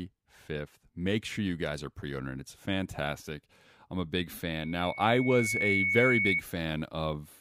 5th. Make sure you guys are pre ordering. It's fantastic. I'm a big fan. Now, I was a very big fan of